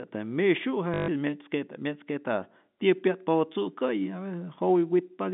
tamb mi'syu' jejtzyeti mye'tzke'ta mye'tzke'ta tiyä pya'tpapä tzu'kä'yi, aveces jowi witpati